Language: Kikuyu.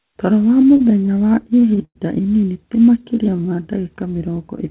Toro wa mũthenya wa ihinda inini, ti makĩria ma ndagĩka mĩrongo